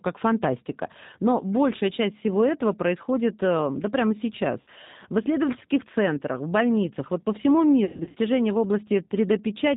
как фантастика. Но большая часть всего этого происходит э, да прямо сейчас. В исследовательских центрах, в больницах, вот по всему миру достижения в области 3D-печати